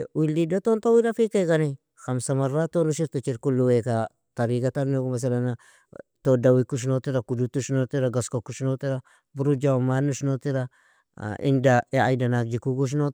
wildi doton tawilafikegane, خمسة maraton ushirtichir, kulu weaka tariga tanogo, masalana tod dawik ushnotira, kuduto ushnotira, gaskok ushnotira, burug ju omann ushnotira, inda aydan agjiku ushnotira,